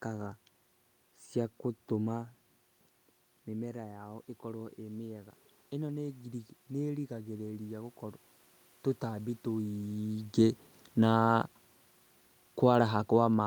makaga cia kũtũma mĩmera yao ĩkorwo ĩ mĩega. Ĩno nĩ ĩrigagĩrĩria tũtambi tũingĩ na kwaraha kwa